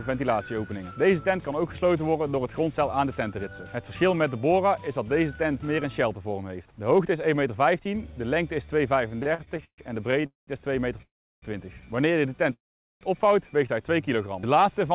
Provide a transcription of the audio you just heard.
ventilatieopeningen. Deze tent kan ook gesloten worden door het grondcel aan de tent te ritsen. Het verschil met de Bora is dat deze tent meer een sheltervorm heeft. De hoogte is 1,15 meter, de lengte is 2,35 en de breedte is 2,20 meter. Wanneer je de tent opvouwt weegt hij 2 kg. De laatste van